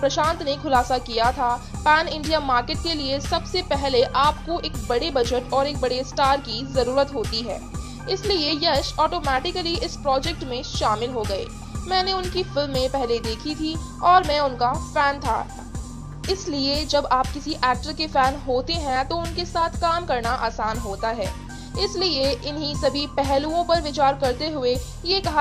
प्रशांत ने खुलासा किया था पैन इंडिया मार्केट के लिए सबसे पहले आपको एक बड़े बजट और एक बड़े स्टार की जरूरत होती है इसलिए यश ऑटोमेटिकली इस प्रोजेक्ट में शामिल हो गए मैंने उनकी फिल्में पहले देखी थी और मैं उनका फैन था इसलिए जब आप किसी एक्टर के फैन होते हैं तो उनके साथ काम करना आसान होता है इसलिए इन्हीं सभी पहलुओं पर विचार करते हुए ये कहा